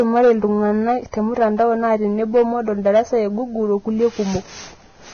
iltung'anak temtandao, naa tenebo, moodle, darasa egoogle okulie kumok.